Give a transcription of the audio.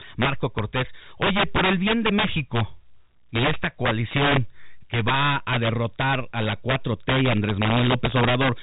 Marco Cortés, oye, por el bien de México y esta coalición que va a derrotar a la 4T y a Andrés Manuel López Obrador,